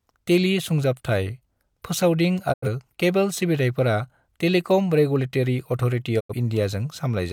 tele सुंजाबथाय, फोसावदिं cable सिबिथायफोरा telecom regulatory authority इन्डीयाजों सामलाय